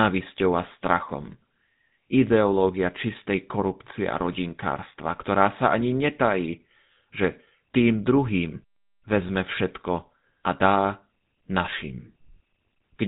nenávisťou a strachom. Ideológia čistej korupcie a rodinkárstva, ktorá sa ani netají, že tým druhým vezme všetko a dá našim kde